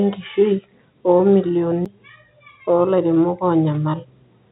enkishui oomilioni oolairemok oonyamal